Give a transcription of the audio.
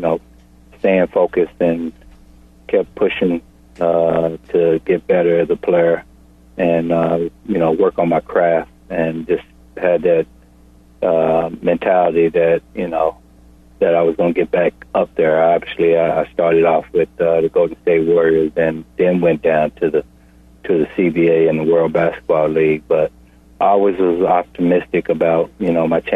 know staying focused and